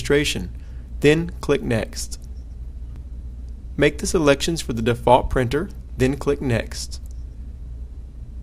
registration. Then click Next. Make the selections for the default printer then click Next.